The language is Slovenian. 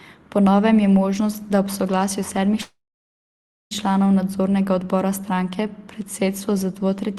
Po novem je možnost, da ob soglasju sedmih članov nadzornega odbora stranke, predsedstvo z dvotretjinsko